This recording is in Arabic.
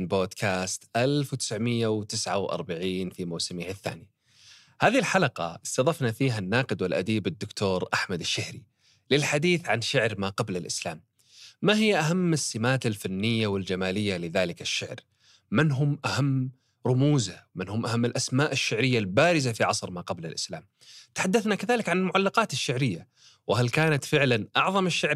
بودكاست 1949 في موسمه الثاني. هذه الحلقة استضفنا فيها الناقد والأديب الدكتور أحمد الشهري للحديث عن شعر ما قبل الإسلام. ما هي أهم السمات الفنية والجمالية لذلك الشعر؟ من هم أهم رموزه من هم أهم الأسماء الشعرية البارزة في عصر ما قبل الإسلام تحدثنا كذلك عن المعلقات الشعرية وهل كانت فعلا أعظم الشعر